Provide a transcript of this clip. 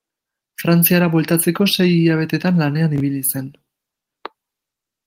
Frantziara bueltatzeko sei hilabetetan lanean ibili zen.